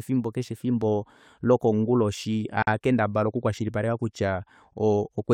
efimbo keshefimbo lokonguloshi ohakendabala oku kwashilipaleka kutya oo okwe